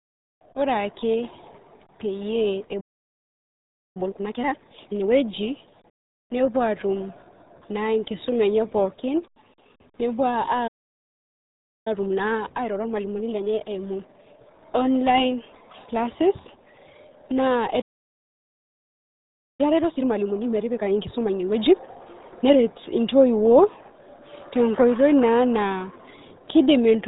ore ake peebol kunakera inewueji nepuo atum enkisum enye pooki nepuo airo ormalimuni lenye eimu online classes na etareto irmalimulini metipika enkisuma inewueji neret ntoiwuo tenkoitoi na kidim